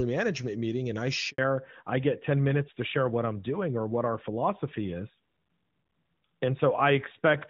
management meeting and I share, I get 10 minutes to share what I'm doing or what our philosophy is. And so I expect